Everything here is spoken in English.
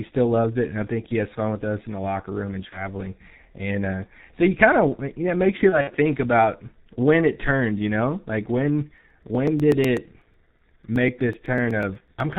still loves it, and I think he has fun with us in the locker room and traveling. And uh, so you kind of it makes you like think about when it turned. You know, like when when did it make this turn of I'm